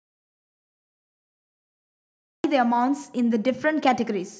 the amounts in the different categories